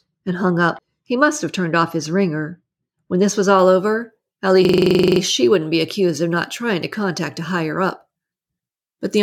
and hung up. He must have turned off his ringer. When this was all over, at least she wouldn't be accused of not trying to contact a higher up. But the